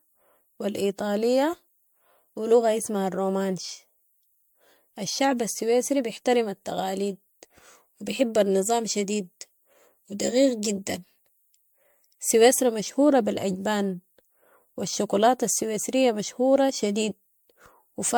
و الإيطالية و لغة اسمها الرومانش. الشعب السويسري بحترم التقاليد و بحب النظام شديد و دقيق جدا. سويسرا مشهورة بالاجبان و الشوكولاتة السويسرية مشهورة شديد و